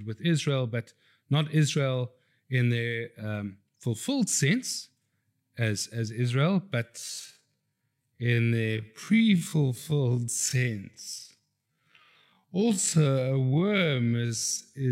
with Israel, but not Israel in their um, fulfilled sense as, as Israel, but in their pre-fulfilled sense. Also, a worm is,